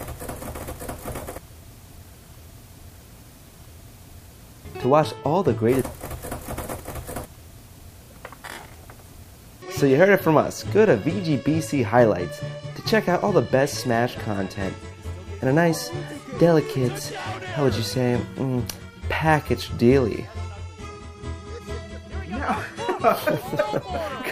to watch all the greatest. So you heard it from us. Go to VGBC Highlights to check out all the best Smash content and a nice, delicate, how would you say, mm, packaged daily. No.